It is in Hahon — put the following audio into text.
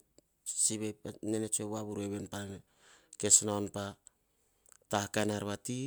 Ean tsa vavoso voso e